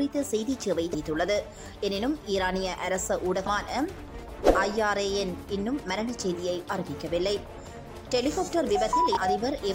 குறித்த செய்தி சேவை தெரிவித்துள்ளது எனினும் ஈரானிய அரச ஊடகமான ஐஆர்ஏஎன் இன்னும் மரணச் செய்தியை அறிவிக்கவில்லை டெலிகாப்டர் விபத்தில் அதிபர்